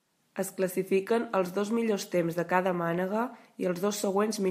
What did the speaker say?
Es classifiquen els dos millors temps de cada mànega i els dos següents